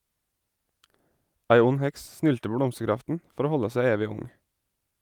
Ei ond heks snylter på blomsterkraften for å holde seg evig ung.